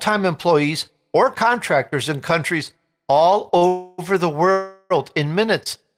time employees or contractors in countries all over the world in minutes